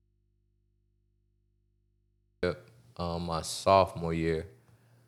championship um, my sophomore year.